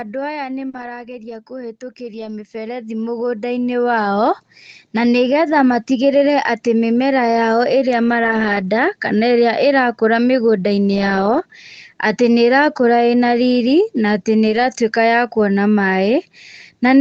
andũ aya nĩ marageria kũhetũkĩria mĩberethi mũgũnda-inĩ wao na nĩgetha matigĩrĩre atĩ mĩmera ĩrĩa marahanda kana ĩrĩa ĩrakũra mĩgũnda-inĩ yao atĩ nĩ ĩrakũra ĩna riri na nĩĩratuĩka ya kuona maĩ. Na